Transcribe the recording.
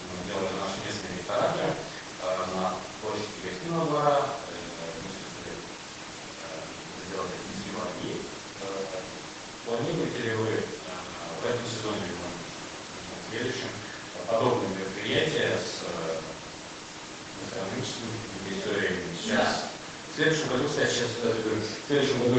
делали наши местные рестораторы на площади гостиного двора несколько лет они это уже делали, этот фестиваль mm-hmm. есть. Планируете ли вы э, в этом сезоне или, может быть, там, не знаю, в следующем э, подобные мероприятия с э, гастрономическими какими-то историями. Да. Ну сейчас да. в следующем году, кстати, сейчас договорю. В следующем году